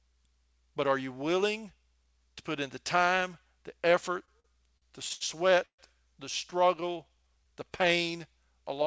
But are you willing to put in the time, the effort, the sweat, the struggle, the pain along